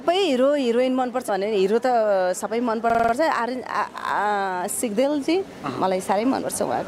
सबै hero heroine मनपर्छ भने हिरो त सबै मनपर्छ आर्यन सिग्देलजी मलाई साह्रै मनपर्छ उहाँको